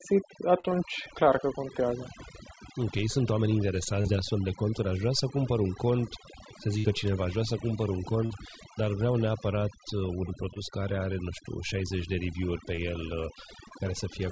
exit, atunci clar că contează. Ok, sunt oameni interesați de astfel de conturi, aș vrea să cumpăr un cont, să zică cineva, aș vrea să cumpăr un cont, dar vreau neapărat uh, un produs care are, nu știu, 60 de review-uri pe el, uh, care să fie